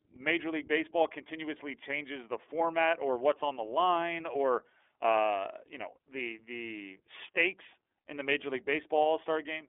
Major League Baseball continuously changes the format or what's on the line or uh, you know the the stakes in the Major League Baseball All Star game.